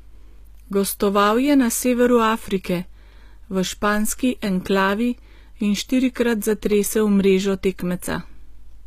Gostoval je na severu Afrike, v španski enklavi, in štirikrat zatresel mrežo tekmeca.